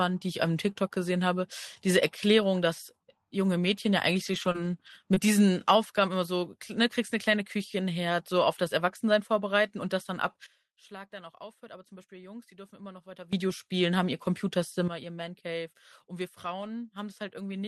fand, die ich am TikTok gesehen habe. Diese Erklärung, dass junge Mädchen ja eigentlich sich schon mit diesen Aufgaben immer so, ne, kriegst eine kleine Küchenherd, so auf das Erwachsensein vorbereiten und das dann ab Schlag dann auch aufhört. Aber zum Beispiel Jungs, die dürfen immer noch weiter Videospielen, haben ihr Computerzimmer, ihr Mancave und wir Frauen haben das halt irgendwie nicht und